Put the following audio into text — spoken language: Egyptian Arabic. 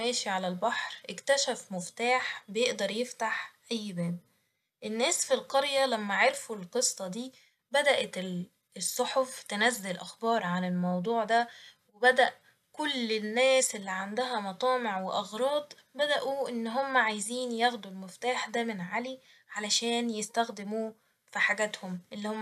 ماشي على البحر اكتشف مفتاح بيقدر يفتح أي باب ، الناس ف القرية لما عرفو القصة دي بدأت ال- الصحف تنزل أخبار عن الموضوع ده وبدأ كل الناس اللي عندها مطامع وأغراض بدأو إن هم عايزين ياخدو المفتاح ده من علي علشان يستخدموه ف حاجاتهم اللي هم